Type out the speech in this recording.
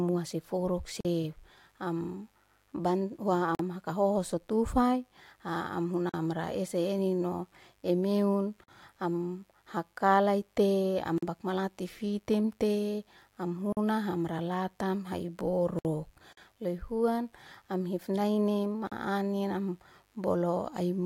samua seforok si am ban hua amha kahoho sotufai ha amhuna amra ese ennin no emeun am ha ka lai te ambak malatif fitem te amhuna hamralatan ha'i borok lehuan am hifnainim ma annin am bolo ai